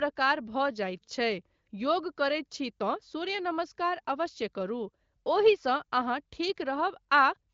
प्रकार भऽ जाइत छै, योग करैत छी तँ सूर्य नमस्कार अवश्य करू। ओहिसँ अहाँ ठीक रहब आ